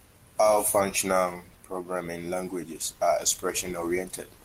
All functional programming languages are expression-oriented.